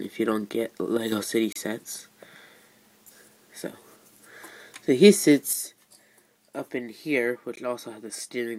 if you don't get Lego City sets. So, so he sits up in here, which also has a steering